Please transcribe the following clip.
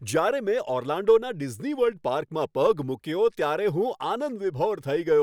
જ્યારે મેં ઓર્લાન્ડોના ડિઝનીવર્લ્ડ પાર્કમાં પગ મૂક્યો ત્યારે હું આનંદવિભોર થઈ ગયો